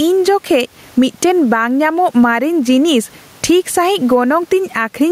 ᱤᱧ ᱡᱚᱠᱷᱮᱡ ᱢᱤᱫᱴᱟᱝ ᱵᱟᱝ ᱧᱟᱢᱚᱜ ᱢᱟᱨᱮᱱ ᱡᱤᱱᱤᱥ ᱴᱷᱤᱠ ᱥᱟᱹᱦᱤᱡ ᱜᱚᱱᱚᱝ ᱛᱮᱧ ᱟᱹᱠᱷᱨᱤᱧ